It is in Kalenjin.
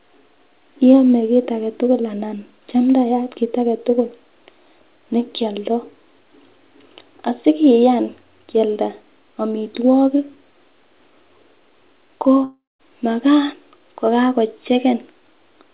iyome kiit age tugul anan chamdayat kiit age tugul nekioldoi asikiyan kialda omitwokik ko makat kokakocheken